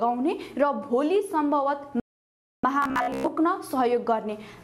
लगाउने र भोलि सम्भवत महामारी रोक्न सहयोग गर्ने